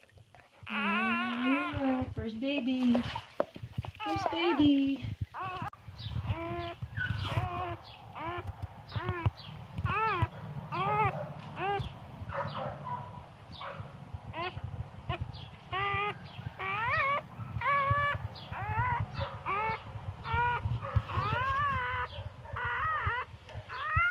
Uh, first baby. First baby.